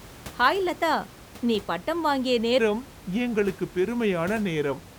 high Latha, நீ பட்டம் வாங்கிய நேரம் எங்களுக்குப் பெருமையான நேரம்,